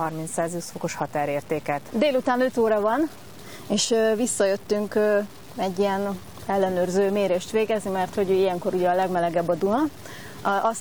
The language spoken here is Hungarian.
30-120 fokos határértéket. Délután 5 óra van, és visszajöttünk egy ilyen ellenőrző mérést végezni, mert hogy ilyenkor ugye a legmelegebb a Duna. Azt